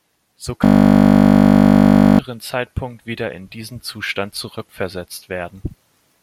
So kann späteren Zeitpunkt wieder in diesen Zustand zurückversetzt werden.